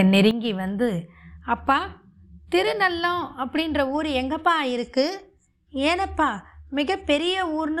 நெருங்கி வந்து அப்பா திருநல்லம் அப்படின்ற ஊர் எங்கப்பா இருக்கு ஏனப்பா மிகப்பெரிய ஊர்னு